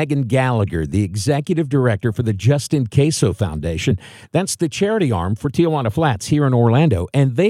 Megan Gallagher, the executive director for the Justin Queso Foundation. That's the charity arm for Tijuana Flats here in Orlando. And they